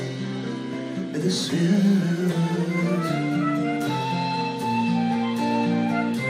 это смерть.